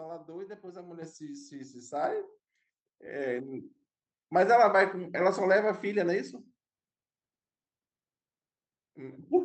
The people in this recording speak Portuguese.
avassalador e depois a mulher se, se, se sai. Mas ela vai, com- ela só leva a filha, não é isso? Hum. Por